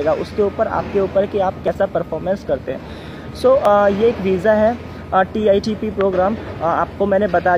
उसके ऊपर आपके ऊपर कि आप कैसा परफॉर्मेंस करते हैं सो so, ये एक वीज़ा है T I T P program आपको मैंने बता